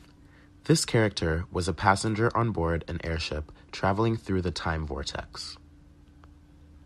This character was a passenger on board an airship travelling through the Time Vortex.